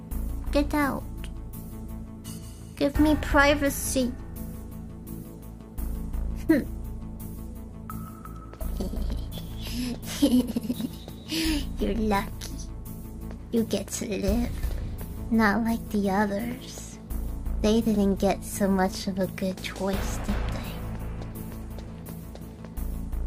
Get out. Give me privacy. Hmm. You're lucky. You get to live. Not like the others they didn't get so much of a good choice. To-